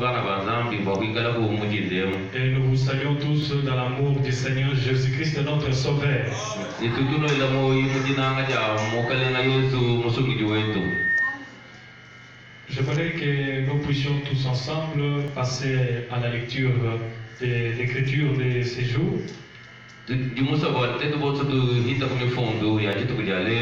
vous saluons tous dans l'amour du Seigneur Jésus-Christ, notre Sauveur. Je voudrais que nous puissions tous ensemble passer à la lecture de l'écriture de ces jours.